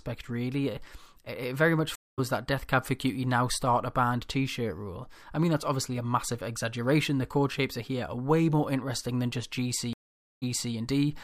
aspect really. It, it very much follows that Death Cab for Cutie now start a band t shirt rule. I mean, that's obviously a massive exaggeration. The chord shapes are here are way more interesting than just G, C, and D.